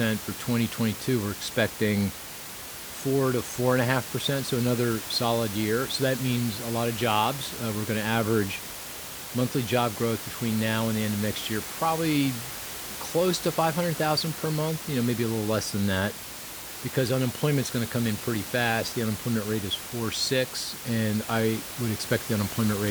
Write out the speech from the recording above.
percent for 2022 we're expecting four to four and a half percent. So another solid year. So that means a lot of jobs. Uh, we're going to average monthly job growth between now and the end of next year, probably close to 500,000 per month, you know, maybe a little less than that because unemployment's going to come in pretty fast. The unemployment rate is 4.6 and I would expect the unemployment